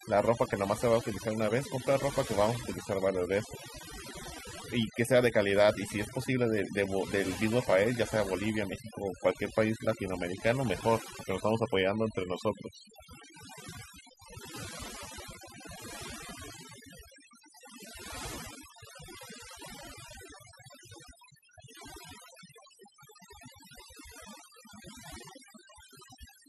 la ropa que nomás se va a utilizar una vez, comprar ropa que vamos a utilizar varias veces. Y que sea de calidad. Y si es posible de- de bo- del mismo país, ya sea Bolivia, México, cualquier país latinoamericano, mejor, porque nos estamos apoyando entre nosotros.